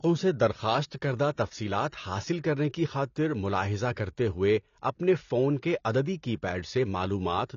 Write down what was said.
سے درخواست کردہ تفصیلات حاصل کرنے کی خاطر ملاحظہ کرتے ہوئے اپنے فون کے عددی کی پیڈ سے معلومات